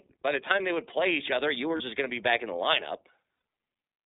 By the time they would play each other, Ewers is going to be back in the lineup.